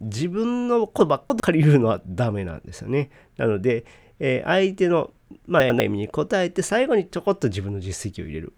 自分のことばっかり言うのはダメなんですよね。なので、えー、相手の、まあ、悩みに答えて最後にちょこっと自分の実績を入れる。